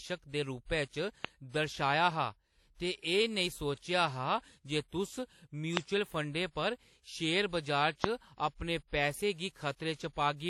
दे रूपै च दर्शाया हा ते एह् नेईं सोचेआ हा जे तुस म्यूचुअल फंडें पर शेयर बजार च अपने पैसे गी खतरे च पागेओ।